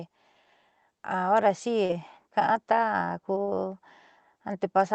ahora si ka'an takuantepasado